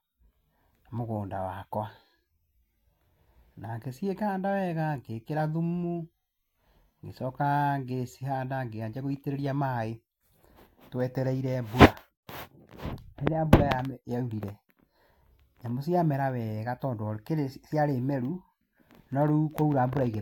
mũgũnda wakwa, na ngĩcihanda wega, ngĩkĩra thumu ngĩcoka ngĩcihanda ngĩanjia gũitĩrĩria maaĩ twetereire mbura. Rĩrĩa mbura yaurire nyamũ ciamera wega, tondũ gũkĩrĩ ciarĩ meru no rĩu kwaura mbura